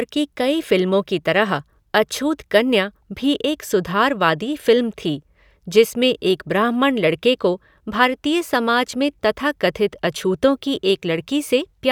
की कई फिल्मों की तरह अछूत कन्या भी एक सुधारवादी फिल्म थी, जिसमें एक ब्राह्मण लड़के को भारतीय समाज में तथाकथित अछूतों की एक लड़की से